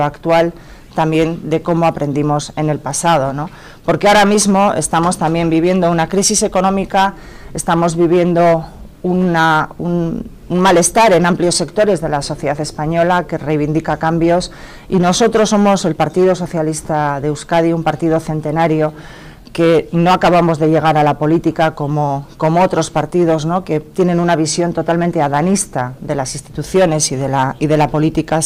actual también de cómo aprendimos en el pasado, porque ahora mismo estamos también viviendo una crisis económica Estamos viviendo un, malestar en amplios sectores de la sociedad española que reivindica cambios y nosotros somos el Partido Socialista de Euskadi, un partido centenario que no acabamos de llegar a la política como, otros partidos que tienen una visión totalmente adanista de las instituciones y de la, política.